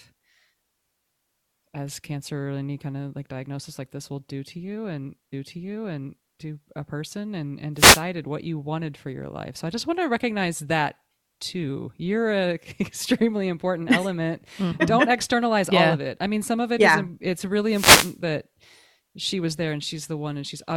as cancer, any kind of like diagnosis like this will do to you and to a person and, and decided what you wanted for your life. So I just want to recognize that too. You're an extremely important element. mm-hmm. Don't externalize yeah. all of it. I mean, some of it yeah. is, it's really important that she was there and she's the one and she's